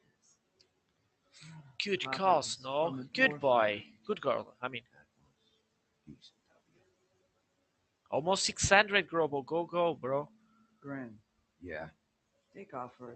this. Good call, Snow. Good boy. Good girl. I mean. Almost 600, Grobo. Go, go, bro. Grim. Yeah? Take off for a